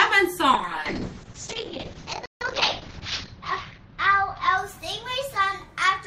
Batman's song?